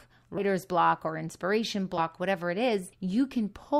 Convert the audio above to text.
writer's block or inspiration block, whatever it is, you can pull